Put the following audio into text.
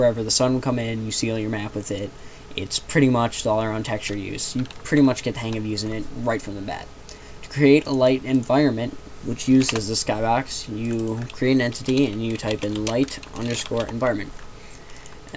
wherever the sun will come in, you seal your map with it. It's pretty much the all around texture use. You pretty much get the hang of using it right from the bat. To create a light environment, which uses the skybox, you create an entity and you type in light underscore environment.